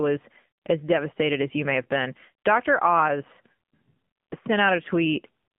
was as devastated as you may have been. Dr. Oz sent out a tweet